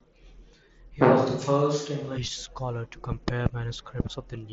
He was the first English scholar to compare manuscripts of the